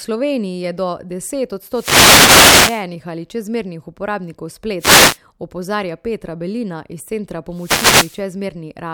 Sloveniji je do deset odstotkov zasvojenih ali čezmernih uporabnikov spleta, opozarja Petra Belina iz Centra pomoči pri čezmerni